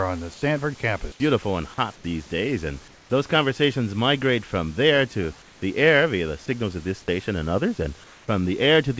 on the Stanford campus. Beautiful and hot these days, and those conversations migrate from there to the air via the signals of this station and others, and from the air to the